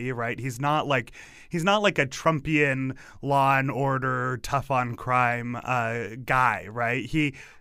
Right? He's not like he's not like a Trumpian law and order, tough on crime uh, guy. Right? He